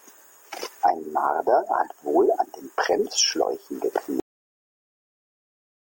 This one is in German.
Ein Marder hat wohl an den Bremsschläuchen geknabbert.